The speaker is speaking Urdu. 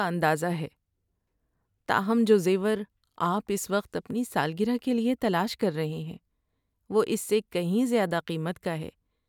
اندازہ ہے، تاہم جو زیور آپ اس وقت اپنی سالگرہ کے لیے تلاش کر رہے ہیں وہ اس سے کہیں زیادہ قیمت کا ہے